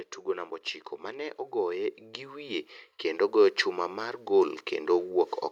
jatugo namba ochiko mane ogoye gi wiye kendo ogoyo chuma mar gol kendo owuok